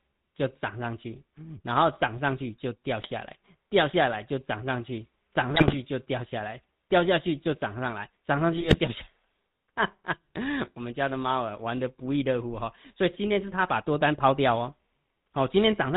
就涨上去，然后涨上去就掉下来，掉下来就涨上去。涨上去就掉下来，掉下去就涨上来，涨上去又掉下。哈哈，我们家的猫儿玩的不亦乐乎哈，所以今天是它把多单抛掉哦。哦，今天涨